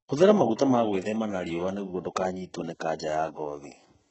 Hũthĩra maguta ma gwĩthema na riũa nĩguo ndũkanyitwo ni kanja ya ngothi.